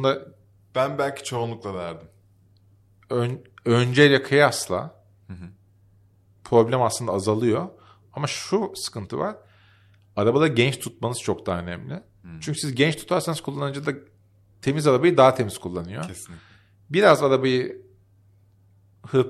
bunda... Ben belki çoğunlukla verdim. Ön, önceyle kıyasla... Hı hı problem aslında azalıyor. Ama şu sıkıntı var. Arabada genç tutmanız çok daha önemli. Hmm. Çünkü siz genç tutarsanız kullanıcı da temiz arabayı daha temiz kullanıyor. Kesinlikle. Biraz arabayı